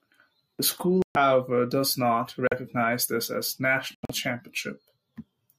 The school however does not recognize this as national championship.